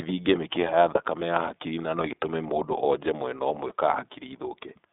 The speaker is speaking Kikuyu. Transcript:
ĩthinge mĩkiha ya thakame ya hakiri na no ĩtũme mũndũ oje mwena ũmwe ka hakiri ĩthũke.